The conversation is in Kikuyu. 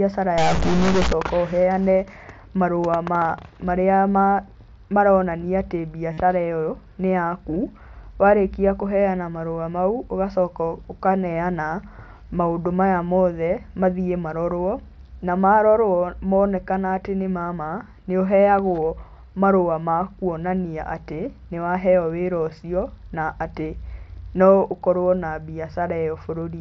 mbiacara yaku nĩ ũgũcoka ũheane marũa marĩa maronania atĩ mbiacara ĩyo nĩ yaku. Warĩkia kũheana marũa mau ũgacoka ũkaneana maũndũ maya mothe mathiĩ marorwo, na marorwo monekana atĩ nĩ ma ma, nĩ ũheagwo marũa ma kuonania atĩ nĩwaheo wĩra ũcio na atĩ no ũkorwo na mbiacara ĩyo bũrũri-inĩ